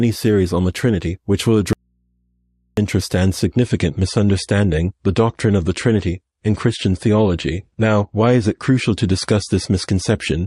series on the Trinity, which will address interest and significant misunderstanding the doctrine of the Trinity in Christian theology. Now, why is it crucial to discuss this misconception?